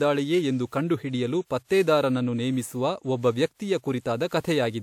ಎಂದು ಕಂಡುಹಿಡಿಯಲು ಪತ್ತೇದಾರನನ್ನು ನೇಮಿಸುವ ಒಬ್ಬ ವ್ಯಕ್ತಿಯ ಕುರಿತಾದ ಕಥೆಯಾಗಿದೆ.